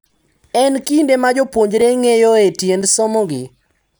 En kinde ma jopuonjre ng’eyoe tiend somogi,